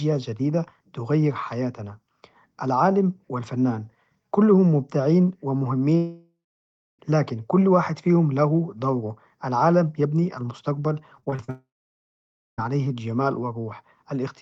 جديدة تغير حياتنا! العالم والفنان كلهم مبدعين ومهمين لكن كل واحد فيهم له دوره، العالم يبني المستقبل، والفنان عليه الجمال والروح